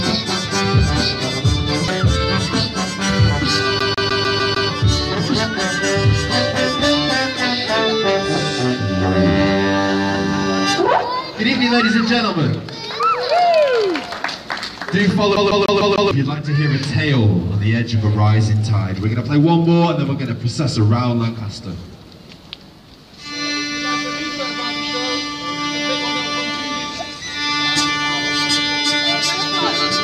ladies and gentlemen. Do follow you'd like to hear a tale on the edge of a rising tide. We're going to play one more and then we're going to process around Lancaster.